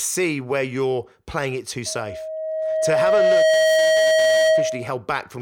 see where you're playing it too safe, to have a look and see where you're being artificially held back from